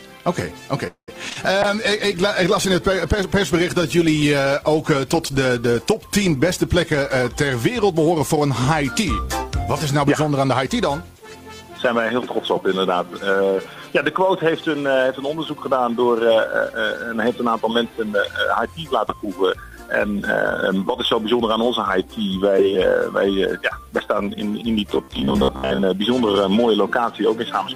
Oké, oké. Ehm, ik, ik, las in het persbericht dat jullie ook tot de, de top 10 beste plekken ter wereld behoren voor een high tea. Wat is nou bijzonder aan de high tea dan? Daar zijn wij heel trots op, inderdaad. ja, de quote heeft een, heeft een onderzoek gedaan door, en heeft een aantal mensen high tea laten proeven. Eh, en wat is zo bijzonder aan onze IT? Wij, eh, wij, eh, ja, wij staan in, in die top 10 omdat wij een bijzonder mooie locatie, ook in samenspraak